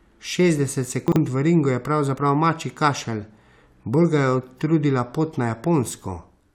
Šestdeset sekund v ringu je pravzaprav mačji kašelj, bolj ga je utrudila pot na Japonsko.